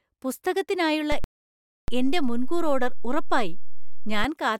പുസ്തകത്തിനായുള്ള എന്‍റെ മുൻകൂർ ഓർഡർ ഉറപ്പായി. ഞാൻ